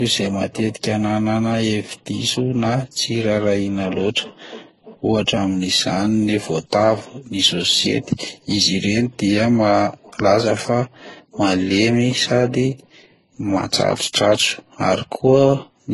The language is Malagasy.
izay matetika hananana hevi-diso na tsy rarahiana loatra: ohatra amin'izany ny voatavo, ny sôsety, izy ireny dia malaza fa malemy sady matsatsotsatso ary